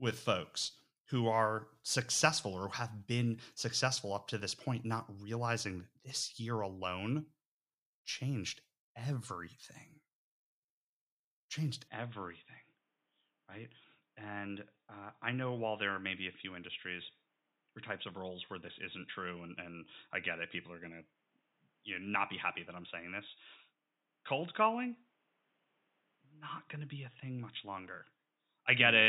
with folks who are successful or have been successful up to this point, not realizing that this year alone changed everything. Changed everything, right? And uh, I know while there are maybe a few industries or types of roles where this isn't true, and, and I get it, people are going to you know, not be happy that I'm saying this. Cold calling, not going to be a thing much longer I get